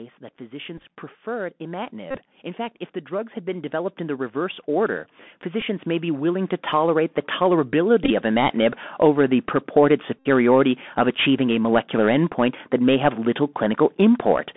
that physicians preferred imatinib. In fact, if the drugs had been developed in the reverse order, physicians may be willing to tolerate the tolerability of imatinib over the purported superiority of achieving a molecular endpoint that may have little clinical import.